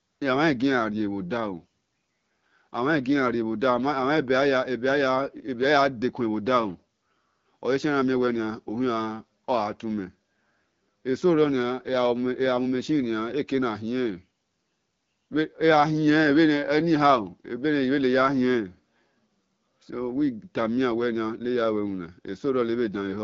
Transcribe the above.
emhalegiyan riebhoda lo, amhan lebiya khain dekue bhodalo ole ghie obiyan na tume ebho eso ronia ekena mui inachi ne ekena hienlen egha hielen anyhow so we tamiiya laya lue iwina, esoro nebhede mhehor,